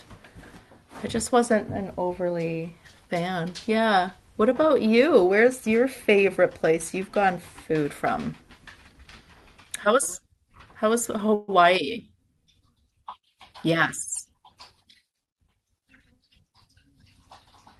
I just wasn't an overly fan. Yeah. What about you? Where's your favorite place you've gone food from? How was how was Hawaii? Yes.